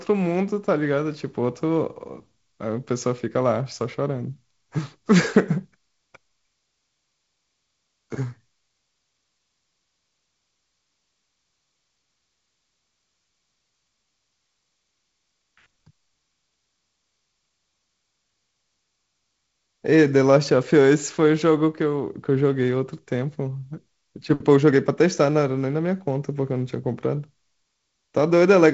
outro mundo, tá ligado? Tipo, outro. A pessoa fica lá, só chorando. E The Last of Us, esse foi o jogo que eu, que eu joguei outro tempo. Tipo, eu joguei pra testar, não era nem na minha conta, porque eu não tinha comprado. Tá doido, é